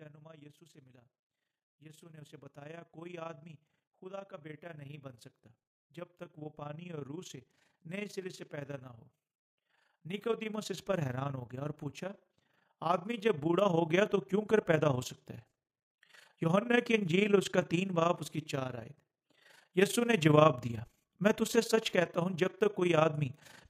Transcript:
رہنما یسو سے ملا یسو نے اسے بتایا کوئی آدمی خدا کا بیٹا نہیں بن سکتا جب تک وہ پانی اور روح سے نئے سرے سے پیدا نہ ہو نکو دیمس اس پر حیران ہو گیا اور پوچھا آدمی جب بوڑھا ہو گیا تو کیوں کر پیدا ہو سکتا ہے یوہن کی انجیل اس کا تین باپ اس کی چار آئے یسو نے جواب دیا میں تجھ سے سچ کہتا ہوں جب تک کوئی آدمی